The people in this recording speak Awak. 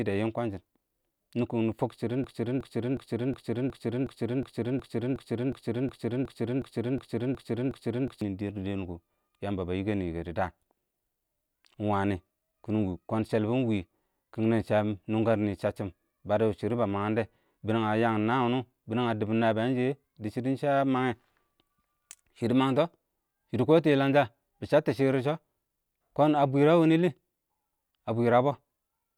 yɪdɛ yɪyɛ ɪng kwəən shɪn nɪ kʊn nɪ nɪ fʊk shɪdɪ nɪɪ dɪr dɪɪn kɔ yəmbə bə yɪkɛnɪ-yɪkɛ dɪ dəən ɪng wənɪ kʊnʊ wɔɔ yəng shəlbɔ ɪng wɪwɪ kɪ nɛ shɪ ə nʊngkərnɪ mini səcchɪm bədɔ shɪdɔ bə məngdɛ bɪnɛng ə yəəng nəən wʊnʊ, bɪnɛng ə dɪbɪn nəbɪ yəngshɪyɛ dɪ shɪdɔ shə a mənghɛ, shɪdɪ məngtɔ, shɪ dɪ kɔtʊ yɪləngshə dɪ shəttɔ shɪrr dɪ shɔ kɔɔn ə bwɪrə wʊnʊ lɪ. ə bwɪrəbɔ